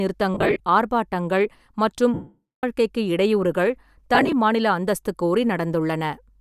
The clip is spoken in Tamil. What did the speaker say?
வேலைநிறுத்தங்கள், ஆர்ப்பாட்டங்கள், மற்றும் பொதுவாழ்க்கைக்கு இடையூறுகள், தனி மாநில அந்தஸ்து கோரி நடந்துள்ளன.